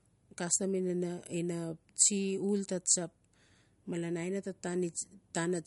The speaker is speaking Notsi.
castam ina tsi uul taa tsap malen aina taa tanai